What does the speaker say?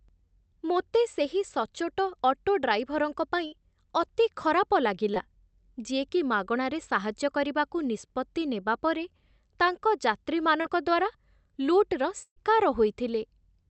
ମୋତେ ସେହି ସଚ୍ଚୋଟ ଅଟୋ ଡ୍ରାଇଭର୍‌ଙ୍କ ପାଇଁ ଅତି ଖରାପ ଲାଗିଲା, ଯିଏକି ମାଗଣାରେ ସାହାଯ୍ୟ କରିବାକୁ ନିଷ୍ପତ୍ତି ନେବା ପରେ ତାଙ୍କ ଯାତ୍ରୀମାନଙ୍କ ଦ୍ୱାରା ଲୁଟ୍‌ର ଶିକାର ହୋଇଥିଲେ।